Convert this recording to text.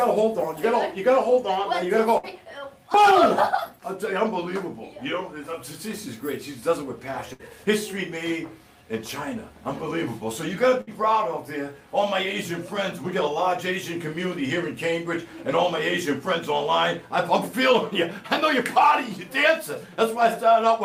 gotta hold on. You gotta you gotta hold on. One, and you gotta go. Three. Oh. Boom! I'll tell you, unbelievable. You know, this is great. She does it with passion. History made in China. Unbelievable. So you gotta be proud of there. All my Asian friends, we got a large Asian community here in Cambridge and all my Asian friends online. I, am feeling you. I know you're partying, you're dancing. That's why I started out